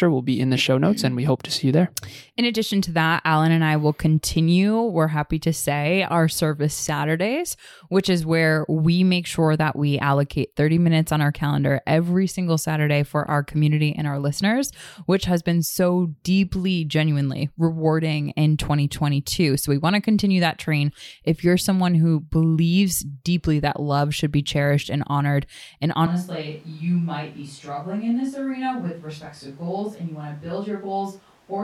will be in the show notes, and we hope to see you there. In addition to that, Alan and I will continue, we're happy to say, our service Saturdays, which is where we make sure that we allocate 30 minutes on our calendar calendar every single Saturday for our community and our listeners, which has been so deeply, genuinely rewarding in 2022. So we want to continue that train. If you're someone who believes deeply that love should be cherished and honored, and honestly, you might be struggling in this arena with respects to goals and you want to build your goals, or